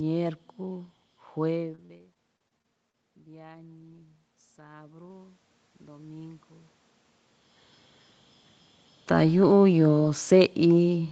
ñerku, jueve, viañi, sabru, domingu, ta yuꞌu iyo seꞌi